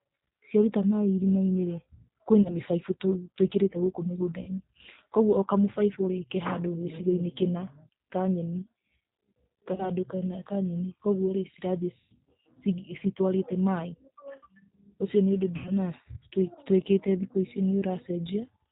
ciaruta maĩ irima inĩ rĩ, kĩna mĩbaibũ twĩkĩrĩte gũkũ mĩgũnda inĩ, koguo o kamũbaibu rĩ, ke handũ gĩcĩgo-inĩ kĩna, Ka nyeni, koguo rĩ, cirathi ci citwarĩte maĩ, ũcio nĩ ũndũ ndĩrona twikĩte thikũ ici nĩ ũracenjia,